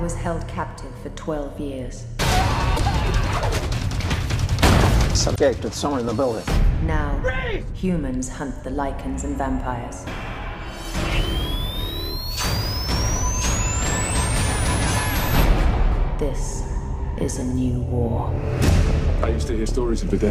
was held captive for 12 years. Subject escaped. It's somewhere in the building. Now, humans hunt the Lycans and vampires. This is a new war. I used to hear stories of the Death